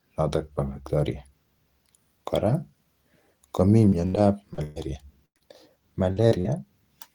notok bo Victoria. Kora , komi myandap malaria. Malaria